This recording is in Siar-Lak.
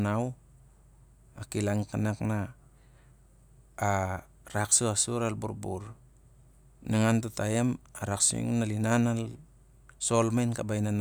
Manau, a kilangi kanak na raksa sur al burbur. Ningan to taim a rak sur ning al iwan al sol main kabai nanat,